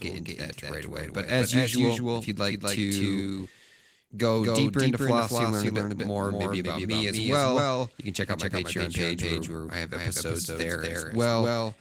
we'll get into that right away. But as usual, if you'd like to go deeper into philosophy, learn a bit more maybe about me as well, you can check out my Patreon page where I have episodes there as well.